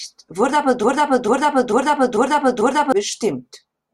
wurde aber durch überstimmt.